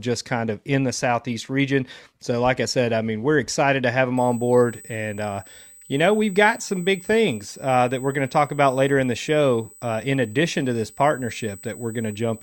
just kind of in the southeast region. So, like I said, I mean, we're excited to have them on board, and uh, you know, we've got some big things uh, that we're going to talk about later in the show. Uh, in addition to this partnership that we're going to jump